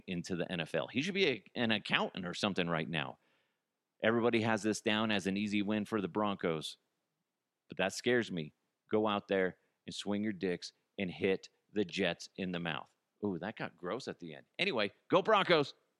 into the NFL. He should be a, an accountant or something right now. Everybody has this down as an easy win for the Broncos, but that scares me. Go out there and swing your dicks and hit the Jets in the mouth. Ooh, that got gross at the end. Anyway, go Broncos.